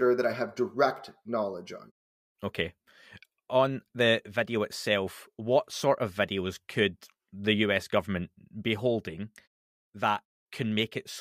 that I have direct knowledge on. Okay. On the video itself, what sort of videos could the US government be holding that can make it